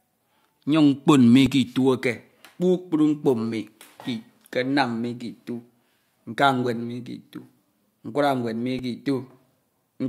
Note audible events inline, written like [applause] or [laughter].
nnyin mkpo mi ke ito eke. Kpukpru mkpo [noise] mmi ke nnam mi ke ito. Nka nwed mi ke ito, nkura nwed mi ke ito,